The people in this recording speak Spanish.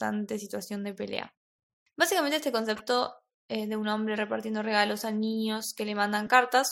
constante situación de pelea. Básicamente este concepto eh, de un hombre repartiendo regalos a niños que le mandan cartas